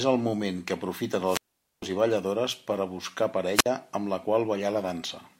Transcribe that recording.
És el moment que aprofiten i balladores per a buscar parella amb la qual ballar la Dansa.